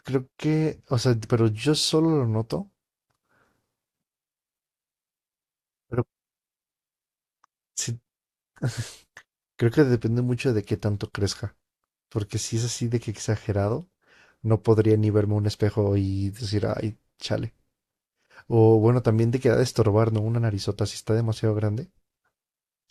creo que, o sea, pero yo solo lo noto, pero sí, creo que depende mucho de qué tanto crezca, porque si es así de que exagerado, no podría ni verme un espejo y decir, ay, chale. O bueno, también de que ha de estorbar, ¿no? Una narizota, si está demasiado grande,